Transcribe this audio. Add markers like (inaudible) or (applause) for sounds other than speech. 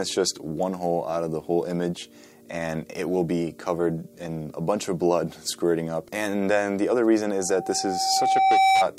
it's just one hole out of the whole image and it will be covered in a bunch of blood (laughs) squirting up. And then the other reason is that this is such a quick shot